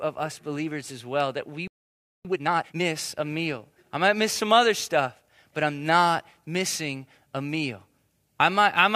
of us believers as well, that we would not miss a meal. I might miss some other stuff, but I'm not missing a meal. I might, I